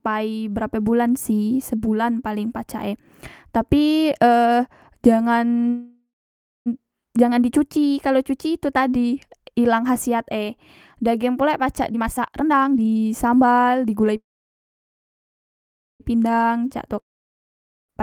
sampai berape bulan sih sebulan paleng pacak e tapi e jangan jangan di cuci kalo di cuci tu tadi ilang khasiat e dageng pulek pacak di masak rendang di sambal di gulai pindang cak tu